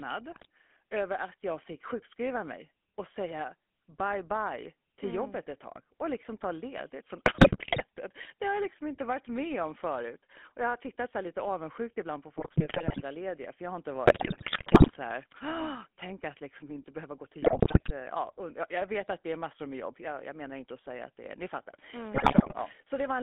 över att jag fick sjukskriva mig och säga bye bye till mm. jobbet ett tag och liksom ta ledigt från arbetet. Det har jag liksom inte varit med om förut. Och jag har tittat så lite avundsjukt ibland på folk som är föräldralediga, för jag har inte varit det. Känt så här, tänk att liksom inte behöva gå till jobbet. Eh, ja, jag vet att det är massor med jobb, jag, jag menar inte att säga att det är, ni fattar. Mm. Hur som, ja, ja. så det var